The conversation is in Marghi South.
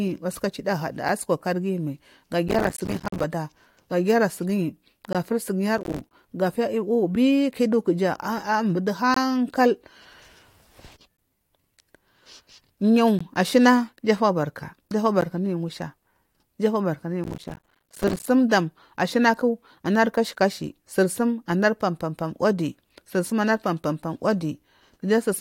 giyi wasuku du atsuko mai ga ggarari sugiya habada ga gigari su giyi ga afiyu bugiyi ari uwu gufiya uwu biku ambu du hankal. Yu ashina iju afubaku iju afubarka anuyi ngusha iju afubaka anuyi ngusha. Suri sum dam anari kashikashi suri sum anari kasha kasha anuri pampam uwadi kija suri sum pampam uwade kija suri